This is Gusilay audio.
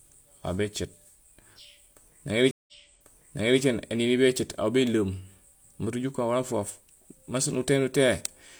aw bé céé. Néni éricéni énini bécéét, aw béleem, mat uju ukaan wafowaaf. Mé utééy nutéyé